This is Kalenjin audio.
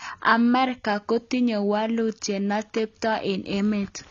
Amerika kotinye wolutik cheno tebto eng emet.